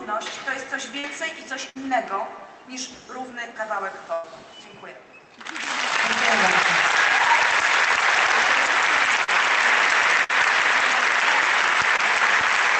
równość to jest coś więcej i coś innego niż równy kawałek tortu. Dziękuję.